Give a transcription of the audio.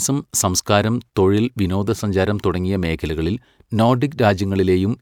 സംസ്കാരം, തൊഴിൽ, വിനോദസഞ്ചാരം തുടങ്ങിയ മേഖലകളിൽ നോഡിക് രാജ്യങ്ങളിലേയും